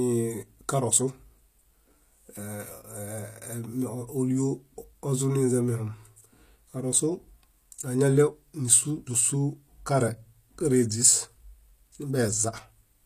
karosu, ólio ozuninzemihom. Karosu añaɭew nísu kare káreźis nimbieizah